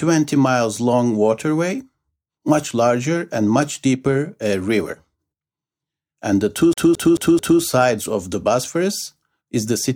20 miles long waterway, much larger and much deeper a river. And the two sides of the Bosphorus is the city